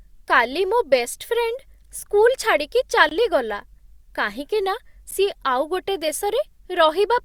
କାଲି ମୋ' best friend school ଛାଡ଼ିକି ଚାଲିଗଲା, କାହିଁକିନା ସିଏ ଆଉ ଗୋଟେ ଦେଶରେ ରହିବା